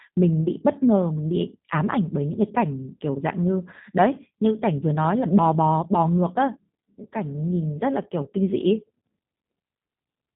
mình bị bất ngờ mình bị ám ảnh bởi những cái cảnh kiểu dạng như đấy như cảnh vừa nói là bò bò bò ngược á những cảnh nhìn rất là kiểu kinh dị ấy.